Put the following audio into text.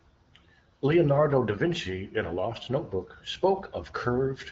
Leonardo da Vinci in a lost notebook spoke of curved